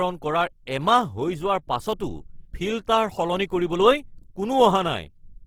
কৰাৰ এমাহ হৈ যোৱাৰ পাছতো ফিল্টাৰ সলনি কৰিবলৈ কোনো অহা নাই (গ্ৰাহক)